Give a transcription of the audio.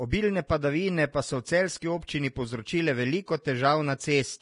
Obilne padavine pa so v celjski občini povzročile veliko težav na cestah.